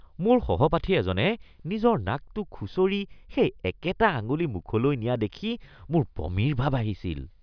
মোৰ সহপাঠী এজনে নিজৰ নাকটো খুঁচৰি সেই একেটা আঙুলি মুখলৈ নিয়া দেখি মোৰ বমিৰ ভাৱ আহিছিল